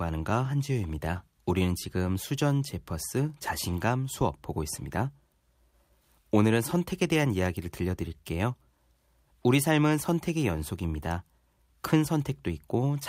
공부하는가 한지우입니다. 우리는 지금 수전 제퍼스 자신감 수업 보고 있습니다. 오늘은 선택에 대한 이야기를 들려드릴게요. 우리 삶은 선택의 연속입니다. 큰 선택도 있고